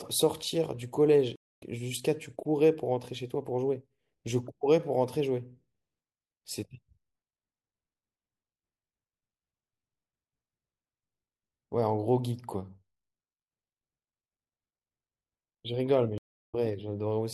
sortir du collège que- jusqu'à tu courais pour rentrer chez toi pour jouer. Je courais pour rentrer jouer. C'était, ouais, en gros geek, quoi. Je rigole, mais j'adorais, j'adorais